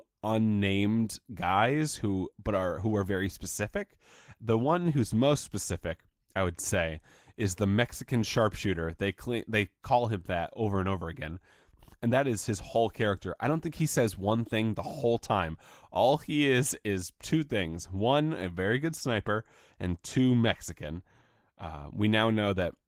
unnamed guys who but are who are very specific. The one who's most specific, I would say, is the Mexican sharpshooter. They cl- they call him that over and over again and that is his whole character. I don't think he says one thing the whole time. All he is is two things: one, a very good sniper, and two, Mexican. Uh, we now know that